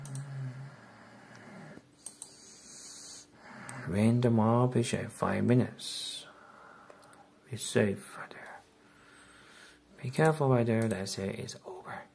tomorrow, be sure 5 minutes. Be safe right there. Be careful right there. That's it. It's over.